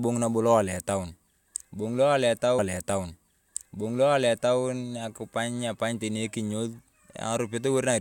atobung’ lowa loetawun. Ataboung’ lowa loa etaun akipany. Epany tani ekinyes ngarupeyae tarau